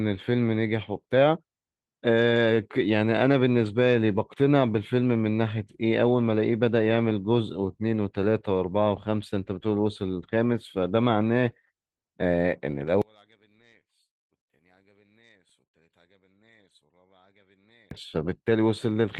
الفيلم نجح وبتاع أه ك- يعني انا بالنسبة لي بقتنع بالفيلم من ناحية ايه اول ما الاقيه بدأ يعمل جزء واثنين وثلاثة واربعة وخمسة انت بتقول وصل الخامس فده معناه آه ان الاول عجب الناس والتاني عجب الناس والتالت عجب الناس والرابع عجب الناس فبالتالي وصل